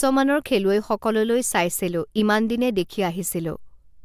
বিশ্বমানৰ খেলুৱৈসকললৈ চাইছিলোঁ ইমানদিনে দেখি আহিছিলোঁ